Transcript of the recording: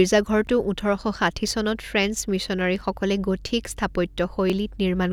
গীৰ্জাঘৰটো ওঠৰ শ ষাঠি চনত ফ্ৰেঞ্চ মিছনাৰীসকলে গথিক স্থাপত্যশৈলীত নিৰ্মাণ